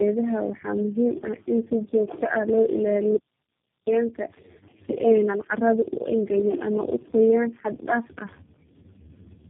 geedaha waxaa muhiim ah in si joogto ah loo ilaaliyo qoyaanka si aanay carradu u engegin ama u qoyaan xad dhaaf ah.